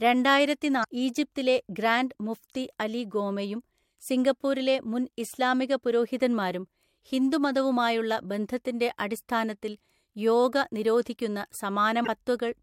രണ്ടായിരത്തിനാലിൽ ഈജിപ്തിലെ ഗ്രാൻഡ് മുഫ്തി അലി ഗോമയും സിംഗപ്പൂരിലെ മുൻ ഇസ്ലാമിക പുരോഹിതന്മാരും ഹിന്ദുമതവുമായുള്ള ബന്ധത്തിൻ്റെ അടിസ്ഥാനത്തിൽ യോഗ നിരോധിക്കുന്ന സമാനമായ ഫത്വകൾ